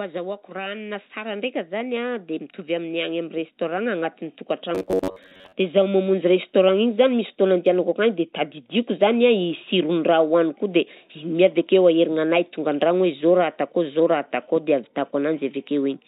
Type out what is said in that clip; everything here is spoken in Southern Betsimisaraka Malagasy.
ahazahoako raha hanina sara ndraika zany a dia mitovy amin'ny any amin'ny restaurant-gna agnatin'ny tokantragnoko akao, dia zaho mamonjy restaurant-gna iny zany misy fotoana andehanako akagny dia tadidiko zany a i siron'ny raha hohaniko io dia iny mi avy akeo aherignanahy tonga an-dragno hoe zaho raha taoko eo, zao raha taoko eo dia ahavitako ananjy avy akeo igny..